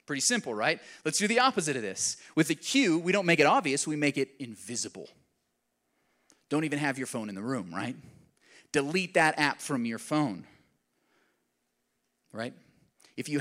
Pretty simple, right? Let's do the opposite of this. With the cue, we don't make it obvious, we make it invisible. Don't even have your phone in the room, right? Delete that app from your phone, right? If you